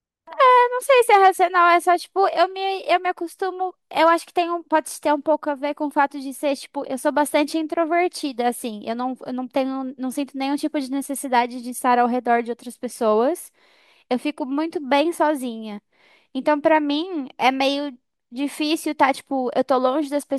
Não sei se é racional, é só, tipo, eu me, eu me acostumo. Eu acho que tem um, pode ter um pouco a ver com o fato de ser, tipo, eu sou bastante introvertida, assim. Eu não, eu não tenho, não sinto nenhum tipo de necessidade de estar ao redor de outras pessoas. Eu fico muito bem sozinha. Então, pra mim, é meio difícil, tá? Tipo, eu tô longe das